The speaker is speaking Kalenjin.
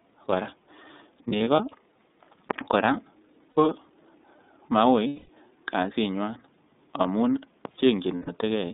koraa, nego koraa ko mauii kazinywan amun chekyin notee gee